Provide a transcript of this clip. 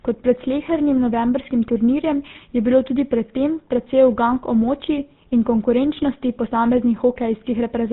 Kot pred slehernim novembrskim turnirjem je bilo tudi pred tem precej ugank o moči in konkurenčnosti posameznih hokejskih